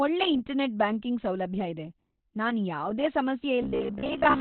ಒಳ್ಳೆ internet banking ಸೌಲಭ್ಯ ಇದೆ. ನಾನ್ ಯಾವ್ದೇ ಸಮಸ್ಯೆಯಿಲ್ದೆ ಬೇಗ